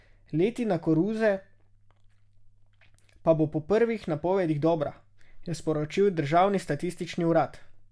Letina koruze pa bo po prvih napovedih dobra, je sporočil državni statistični urad.